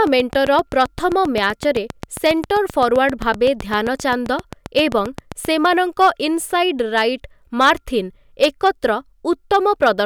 ଟୁର୍ଣ୍ଣାମେଣ୍ଟର ପ୍ରଥମ ମ୍ୟାଚରେ ସେଣ୍ଟର ଫରୱାର୍ଡ଼ ଭାବେ ଧ୍ୟାନଚାନ୍ଦ ଏବଂ ସେମାନଙ୍କ ଇନ୍ସାଇଡ ରାଇଟ ମାର୍ଥିନ ଏକତ୍ର ଉତ୍ତମ